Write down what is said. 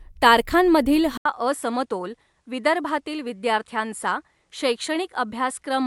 तारखांमधील हा असमतोल विदर्भातील विद्यार्थ्यांचा शैक्षणिक अभ्यासक्रम